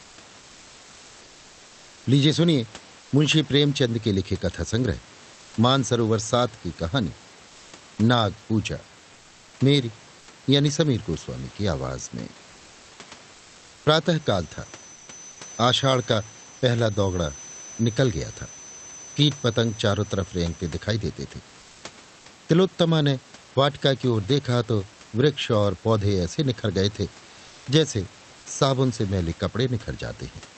लीजिए सुनिए मुंशी प्रेमचंद के लिखे कथा संग्रह मानसरोवर सात की कहानी नाग पूजा मेरी यानी समीर गोस्वामी की आवाज में प्रातःकाल था आषाढ़ का पहला दौगड़ा निकल गया था कीट पतंग चारों तरफ रेंगते दिखाई देते थे तिलोत्तमा ने वाटिका की ओर देखा तो वृक्ष और पौधे ऐसे निखर गए थे जैसे साबुन से मैले कपड़े निखर जाते हैं